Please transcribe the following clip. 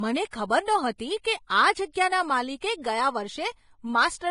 મને ખબર નહોતી કે આ જગ્યાના માલિકે ગયા વર્ષે